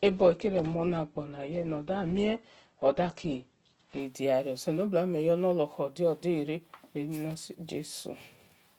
ebole ki ya muo na gbona oleze no da mie oki da diario selobua nor dolo khor dio diere bhe ni nosi jesu